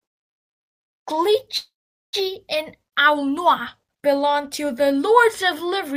Clichy en Aulnois belonged to the lords of Livry